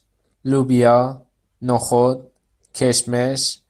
لوبیا نخود کشمش